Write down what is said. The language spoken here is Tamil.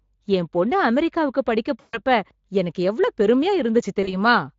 என் பொண்ணு அமெரிக்காவுக்கு படிக்கப் போறப்ப எனக்கு எவ்ளோ பெருமையா இருந்துச்சுத் தெரியுமா?